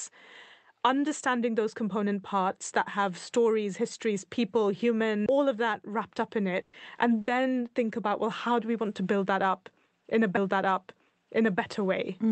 understanding those component parts that have stories, histories, people, human all of that wrapped up in it, and then think about, well, how do we want to build that up in a better way